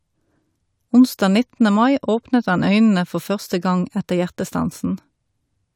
Onsdag 19. mai åpnet han øynene for første gang etter hjertestansen.